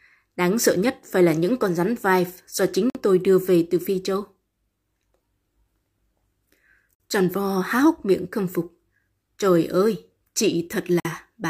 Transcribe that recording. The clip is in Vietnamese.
Đáng sợ nhất phải là những con rắn vai do chính tôi đưa về từ Phi Châu. Tròn vo há hốc miệng khâm phục. Trời ơi, chị thật là